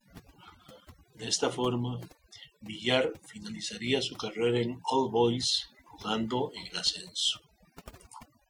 De esta forma, Villar finalizaría su carrera en All Boys, jugando en el Ascenso.